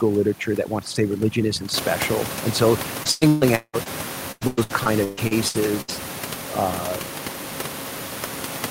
literature that wants to say religion isn't special, and so singling out those kind of cases uh,